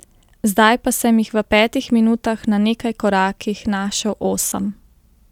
Zdaj pa sem jih v petih minutah na nekaj korakih našel osem!